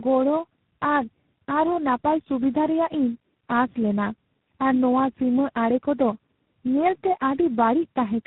ᱜᱚᱲᱚ ᱟᱨ ᱟᱨᱦᱚᱸ ᱱᱟᱯᱟᱭ ᱥᱩᱵᱤᱫᱷᱟ ᱨᱮᱭᱟᱜ ᱤᱧ ᱟᱸᱥ ᱞᱮᱱᱟ, ᱟᱨ ᱱᱚᱶᱟ ᱥᱤᱢᱟᱹ ᱟᱲᱮ ᱠᱚᱫᱚ ᱧᱮᱞᱛᱮ ᱟᱹᱰᱤ ᱵᱟᱹᱲᱤᱡ ᱛᱟᱦᱮᱸ